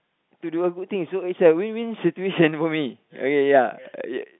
to do a good thing so it's a win win situation for me okay ya